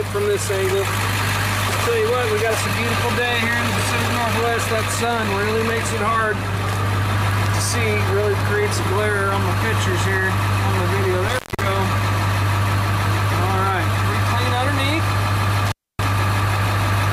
from this angle tell you what, we got Some a beautiful day here in the Pacific Northwest. That sun really makes it hard see really creates a glare on the pictures here on the video. go. All right, we clean underneath.